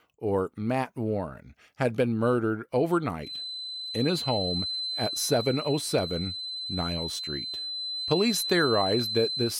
or Matt Warren, had been murdered overnight in his home at 707 Niles Street. Police theorized that the